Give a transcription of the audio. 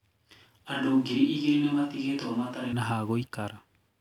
Andũ ngirĩ igĩrĩ nĩmatĩgĩtuo matarĩ na hagũikara.